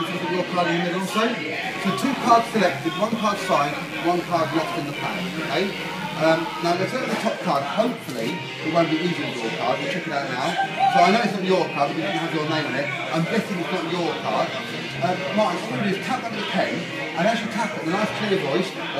this is your card in the middle also. So two cards selected, one card signed, one card left in the pack. Okay? Um, now there's the top card, hopefully it won't be using your card, we'll check it out now. So I know it's not your card because it doesn't have your name on it. I'm guessing it's not your card. Um, Martin, what you do is tap with a pen and as you tap it, in a nice clear voice or